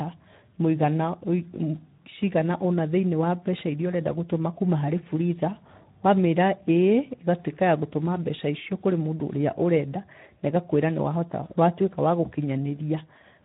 mũigana cigana ũna thĩiniĩ wa mbeca irĩa ũrenda gũtũma kuuma harĩ Fuliza. Wamĩra ĩĩ, ĩgatuĩka ya gũtũma mbeca icio kũrĩ mũndũ ũrĩa ũrenda, na ĩgakwĩra nĩ wahota watuĩka wa gũkinyanĩria